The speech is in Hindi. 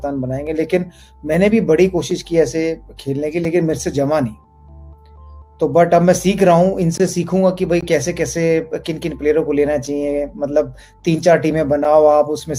कप्तान बनाएंगे लेकिन मैंने भी बड़ी कोशिश की ऐसे खेलने की लेकिन मेरे से जमा नहीं तो बट अब मैं सीख रहा हूँ इनसे सीखूंगा कि भाई कैसे कैसे किन किन प्लेयरों को लेना चाहिए मतलब तीन चार टीमें बनाओ आप उसमें